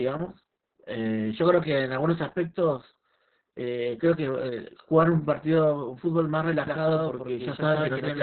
digamos. Eh, yo creo que en algunos aspectos, eh, creo que eh, jugar un partido, un fútbol más relajado porque ya saben que no tienen